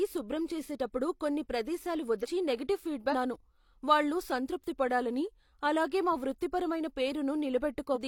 శుభ్రం చేసేటప్పుడు కొన్ని ప్రదేశాలు నుంచి నెగటివ్ ఫీడ్బ్యాక్ విన్నాను. వాళ్ళు సంతృప్తి పడాలని, అలాగే మా వృత్తిపరమైన పేరును నిలబెట్టుకోవాలని